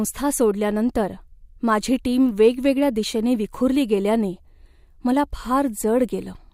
संस्था सोडल्यानंतर माझी टीम वेगवेगळ्या दिशेने विखुरली गेल्याने मला फार जड गेलं.